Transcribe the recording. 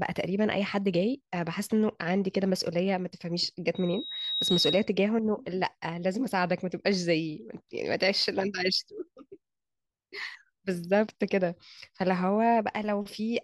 بقى تقريبا أي حد جاي آه، بحس إنه عندي كده مسؤولية ما تفهميش جت منين بس مسؤولية تجاهه إنه لأ آه، لازم أساعدك ما تبقاش زيي يعني ما تعيش اللي أنت عشته بالظبط كده فلا هو بقى لو في